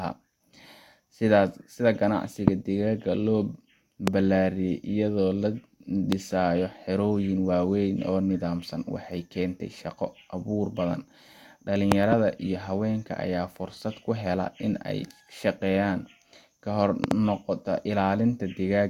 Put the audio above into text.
kale. Sida ganacsiga digaagga loo ballaariyay iyadoo la dhisayo xerooyin waaweyn oo nidaamsan, waxay keentay shaqo abuur badan. Dhalinyarada iyo haweenka ayaa fursad u hela in ay shaqeeyaan, ha noqoto ilaalinta digaagga,